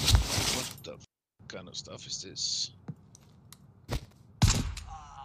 What the kind of stuff is this?